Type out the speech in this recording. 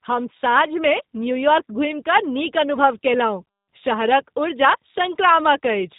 हम साँझमे न्यूयार्क घुमि कऽ नीक अनुभव कयलहुँ। शहरक ऊर्जा संक्रामक अछि।